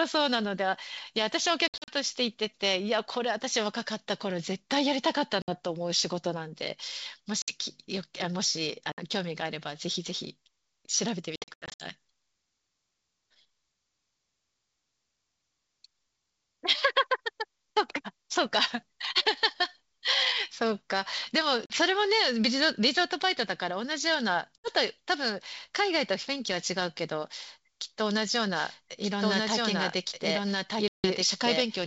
そうなので、いや、私はお客さんとして行ってて、いや、これ私若かった頃絶対やりたかったなと思う仕事なんで、もしき、よ、あもし、あの、興味があれば、ぜひぜひ調べてみてください。そうか。そうか。でも、それもね、リゾ、リゾートバイトだから同じような、ちっと多分、海外と雰囲気は違うけど、きっと同じようないろんな体験ができて、いいろ社会勉強